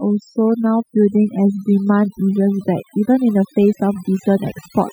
also now building as demand eases back even in the face of decent export